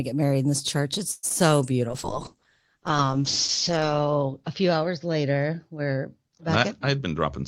to get married in this church. It's so beautiful. Um, so a few hours later, we're back. I, at- I'd been dropping